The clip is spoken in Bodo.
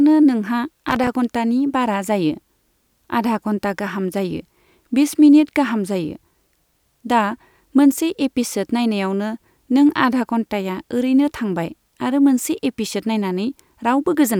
नोंहा आधा घन्टानि बारा जायो। आधा घन्टा गाहाम जायो, बिस मिनिट गाहाम जायो। दा मोनसे एपिसड नायनायावनो नों आधा घन्टाया ओरैनो थांबाय आरो मोनसे एपिसड नायनानै रावबो